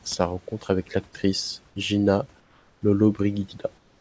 sa rencontre avec l'actrice, Gina Lollobrigida.